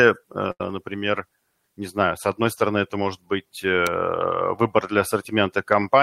э, например, не знаю, с одной стороны, это может быть э, выбор для ассортимента компании,